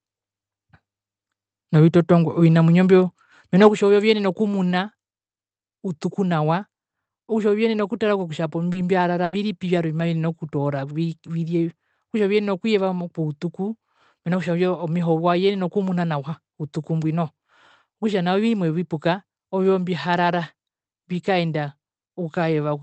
novitotongwe ovina mwinyo mbio mena kutja ovyo viyenena okumuna utuku nawa okutja ovyo viyenena okutara kutja ombi mbyarara viripi vyarwe mbimaviyenene okutoora virye okutja ovyo viyenena okuyeva utuku mena rokutja omeho wao yenena okumuna nawa utuku mbwi noho okutja nao ivimwe vyovipuka ovyo mbiharara mbikaenda okukaeva